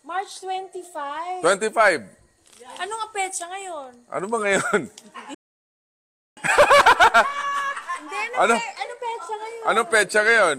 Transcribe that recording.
March 25. 25. Ano nga petsa ngayon? Ano ba ngayon? Hindi, ano, ano? ano? petsa ngayon? ano petsa ngayon?